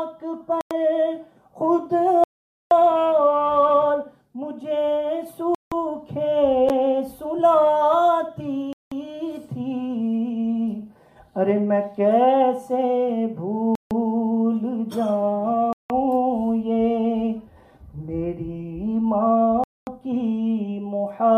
पर खुद और मुझे सूखे सुलाती थी अरे मैं कैसे भूल जाऊं ये मेरी माँ की